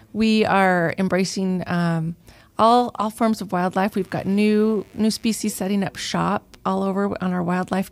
we are embracing um, all all forms of wildlife. We've got new new species setting up shop all over on our wildlife